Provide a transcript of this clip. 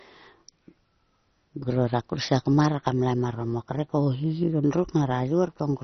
Ngrora kursiekam mar kam laim mar orom o krek o hi endruk ngara yor to ngror